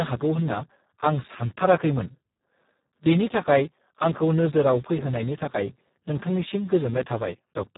हागौ होन्ना आं सानथाराखैमोन। बेनि थाखाय आंखौ नोजोराव फैहोनायनि थाखाय नोंथांनिसिम गोजोन्नाय थाबाय, डक्टर।